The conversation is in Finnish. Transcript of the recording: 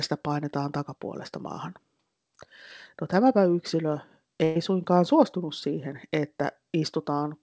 sitä painetaan takapuolesta maahan. No tämäpä yksilö ei suinkaan suostunut siihen, että istutaan,